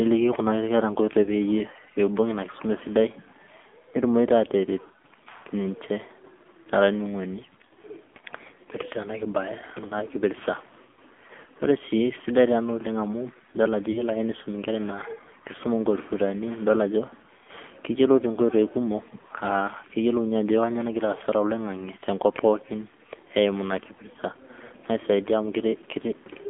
neliki kuna kera peibung ina kisuma esidai pee etumoki aataret ninche. Ore sii sidai sii ena oleng amu ore pee isumi nkera esiai oo nkompiutani keyiouloiu inkoitoi kumok neidim aatayiolo mbaa naagira aasa toloingange tenkop pookin eimu ina kisuma.